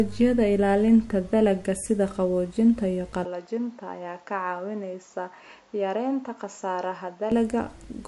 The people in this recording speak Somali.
ilaalinta dalagga sida qaboojinta iyo qalajinta ayaa kaa caawinaysa yaraynta khasaaraha dalagga